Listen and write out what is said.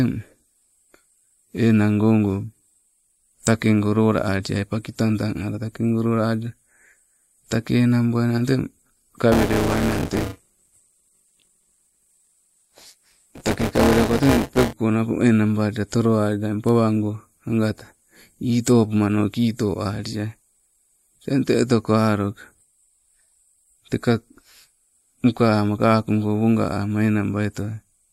teng, enango ogo, take go lola aliai paki tan tan ala, takego lola alila. Take enang buainan teng, kawelen ainnan te. Takei kaweeuko teng, pekuko napo enangbalila tolo alila eng, pawango, agata, ii topumano kiito aliai, teng tee otoko aloke teka uka ama kakongo wonga ama enang bai toai.